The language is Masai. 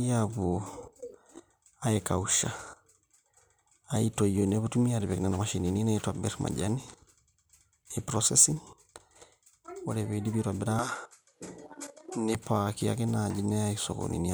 aapuo aikausha, aitoyio netumi atipik nena mashinini naitobir majani, neiprocessi, oore pee eidipi aitobira, neipaaki ake naaji neyae isokonini